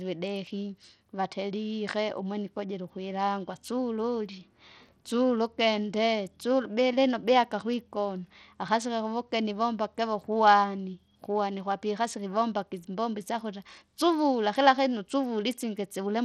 ideki, vaterihe umwene ikujira ukwilangwa tsululi, sulukende tsu- deleno beaka kwikona, akaseka kuvukeni vomba kivo kuwani, kuwani kwqapiha sihivomba ikizimbombo isyakuta. Suvula kila kinu suvuli isinge sivule